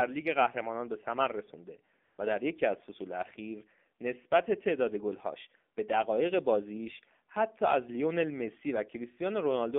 لیگ قهرمانان به ثمر رسونده و در یکی از فصول اخیر نسبت تعداد گلهاش به دقایق بازیش حتی از لیونل مسی و کریستیانو رونالدو